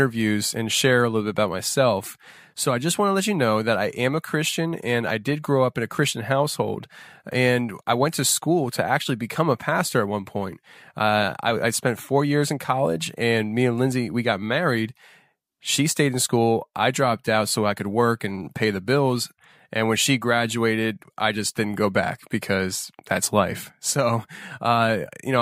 interviews and share a little bit about myself. So I just want to let you know that I am a Christian and I did grow up in a Christian household. And I went to school to actually become a pastor at one point. Uh, I, I spent four years in college and me and Lindsay, we got married she stayed in school. I dropped out so I could work and pay the bills. And when she graduated, I just didn't go back because that's life. So, uh, you know,